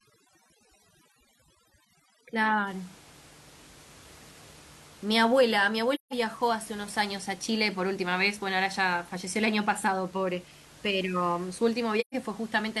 Claro. Mi abuela, mi abuela viajó hace unos años a Chile por última vez. Bueno, ahora ya falleció el año pasado, pobre. Pero mm, su último viaje fue justamente